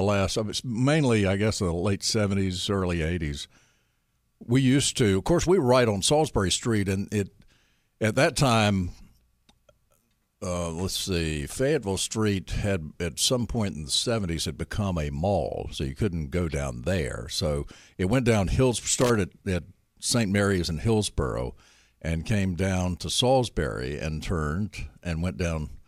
last. It's mainly, I guess, the late seventies, early eighties. We used to, of course, we were right on Salisbury Street, and it at that time. Uh, let's see, Fayetteville Street had at some point in the 70s had become a mall, so you couldn't go down there. So it went down hills, started at St. Mary's in Hillsborough and came down to Salisbury and turned and went down